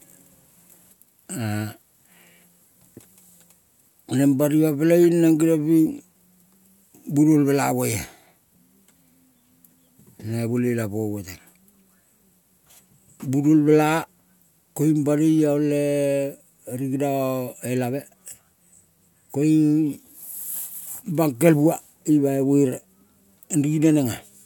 neng banima peleing neng geniong ping bunol mela moea nai bolela pomua tang. Bunol mela koiung banoi aole rigina-a elave koiung bangkel bua ima, vere rine nenga